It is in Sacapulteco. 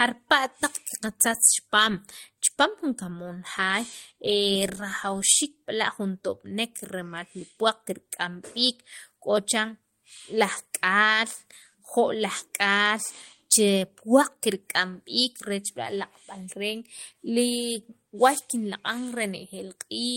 jarpa' taq qatzatz chipaam chipaam jun kamoon jaay rajawxiik b'la' jun tob'nek rimal li puwaq kirk'am b'iik k'o chiran laj k'aal jo'laj k'aal che puwaq kirk'am b'iik reech b'la' laq'b'al reen li waay kinlaq'an renejeel q'iij